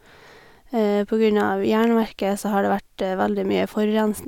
På grunn av jernverket så har det vært veldig mye forurensning.